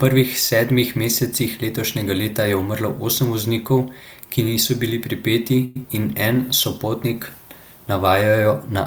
prvih sedmih mesecih letošnjega leta je umrlo osem voznikov, ki niso bili pripeti, in en sopotnik, navajajo na